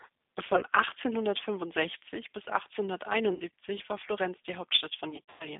Von achtzehnhundertfünfundsechzig bis achtzehnhunderteinundsiebzig war Florenz die Hauptstadt von Italien.